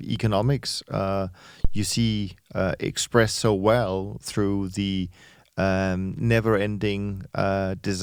economics uh, you see uh, expressed so well through the um, never-ending uh,